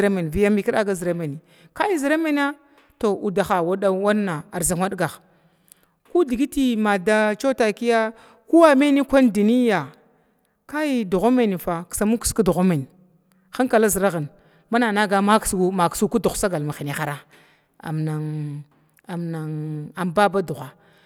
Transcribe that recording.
zəra mini zəramina undaha kai mai zəra wannah arzawaɗga kudigitna ciwa takiya kuwama nyinin dikwaya, kai dugha mainfa kissukig hinkala zərahgna mana nagana ma kissu dughna ma kissu sagal mahnahara, aam nan aam nan baba dugha